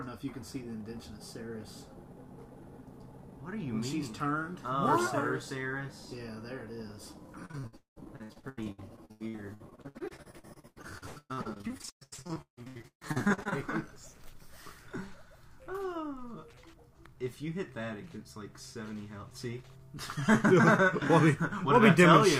enough, you can see the indention of Ceres. What do you when mean? She's turned. Oh, Ceres. Ceres. Yeah, there it is. That's pretty weird. um, You've said some of the weirdest things if you hit that, it gets like 70 health. See? what we, what we demonstrate